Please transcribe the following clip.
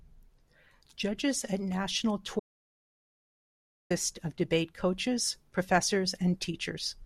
Judges at National Tournaments consist of debate coaches, professors, and teachers.